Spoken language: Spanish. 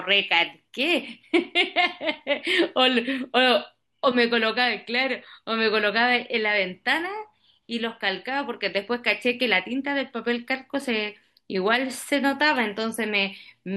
recalqué. O, lo- o- o me colocaba, claro, o me colocaba en la ventana y los calcaba, porque después caché que la tinta del papel calco se Igual se notaba, entonces me, me